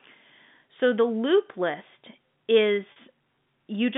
So, the loop list is you